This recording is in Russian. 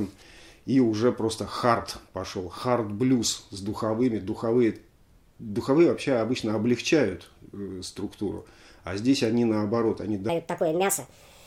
– и уже просто хард пошел, хард блюз с духовыми, духовые, духовые вообще обычно облегчают э, структуру, а здесь они наоборот, они дают такое мясо,